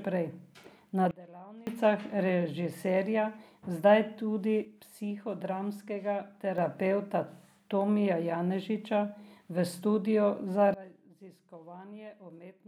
prej, na delavnicah režiserja, zdaj tudi psihodramskega terapevta Tomija Janežiča, v Studiu za raziskovanje umetnosti